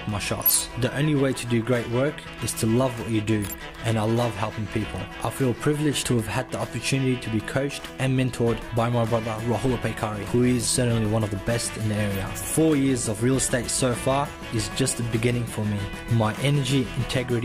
my shots. The only way to do great work is to love what you do, and I love helping people. I feel privileged to have had the opportunity to be coached and mentored by my brother Rahul Paykari, who is certainly one of the best in the area. Four years of real estate so far is just the beginning for me. My energy, integrity,